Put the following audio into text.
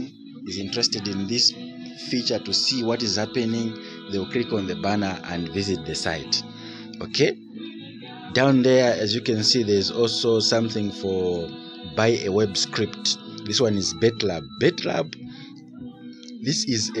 is interested in this feature to see what is happening they will click on the banner and visit the site okay down there as you can see there's also something for buy a web script this one is betlab betlab this is